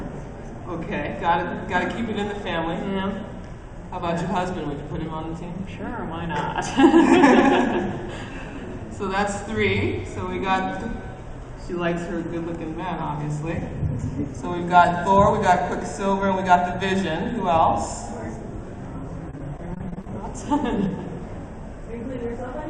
Okay, got to got to keep it in the family. Yeah. How about your husband? Would you put him on the team? Sure, why not? so that's three. So we got. She likes her good-looking men, obviously. So we've got Thor, we got Quicksilver, and we got the Vision. Who else? you include yourself on